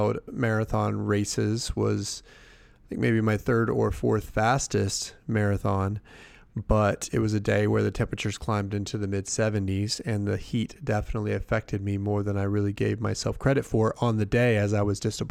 marathon races was think maybe my third or fourth fastest marathon, but it was a day where the temperatures climbed into the mid 70s and the heat definitely affected me more than I really gave myself credit for on the day as I was